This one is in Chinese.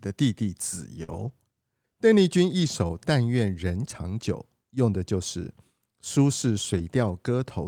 的弟弟子由。邓丽君一首《但愿人长久》用的就是苏轼《水调歌头